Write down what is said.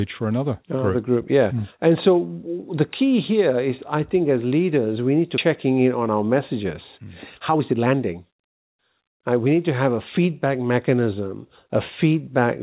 for another another group, yeah mm. and so the key here is i think as leaders we need to checking in on our messages mm. how is it landing we need to have a feedback mechanism a feedback